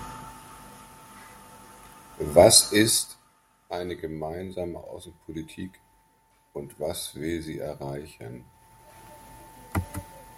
Was ist eine gemeinsame Außenpolitik, und was will sie erreichen?